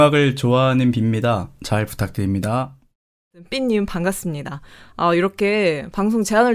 음악을 좋아하는 빕니다. 잘 부탁드립니다. 삐님 반갑습니다. 아, 이렇게 방송 제안을